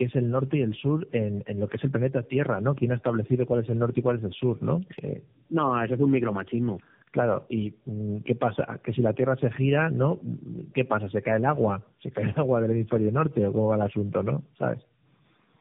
es el norte y el sur en, lo que es el planeta Tierra, ¿no? ¿Quién ha establecido cuál es el norte y cuál es el sur, ¿no? Eh, no, eso es un micromachismo. Claro, ¿y mm, qué pasa? Que si la Tierra se gira, ¿no? ¿Qué pasa? ¿Se cae el agua? ¿Se cae el agua del hemisferio norte o cómo va el asunto, ¿no? ¿Sabes?